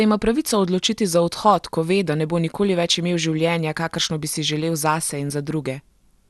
ima pravico odločiti za odhod, ko ve, da ne bo nikoli več imel življenja, kakršno bi si želel zase in za druge?